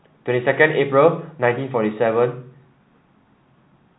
twenty second April nineteen forty seven